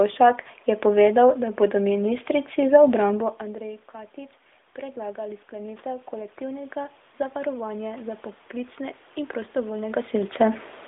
Korošak je povedal, da bodo ministrici za obrambo Andreji Katič predlagali sklenitev kolektivnega zavarovanja za poklicne in prostovoljne gasilce.